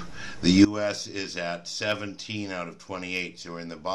the U.S. is at 17 out of 28, so we're in the bottom